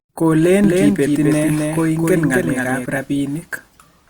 Kolen Kibet inee koingen ng'alek ab rabinik